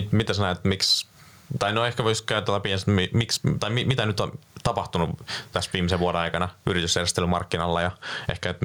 mitä sä näet, miksi, tai no ehkä voisi käydä läpi, miksi, tai mi, mitä nyt on tapahtunut tässä viimeisen vuoden aikana yritysjärjestelymarkkinalla ja ehkä että